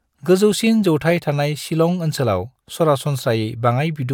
गोजौसिन जौथाइ थानाय शिलं ओनसोलाव सरासनस्रायै बाङाइ बिदुं